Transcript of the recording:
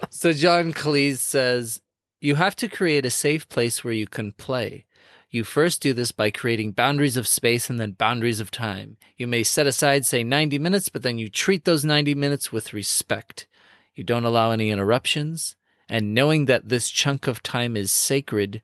so John Cleese says, You have to create a safe place where you can play. You first do this by creating boundaries of space and then boundaries of time. You may set aside, say, 90 minutes, but then you treat those 90 minutes with respect. You don't allow any interruptions. And knowing that this chunk of time is sacred,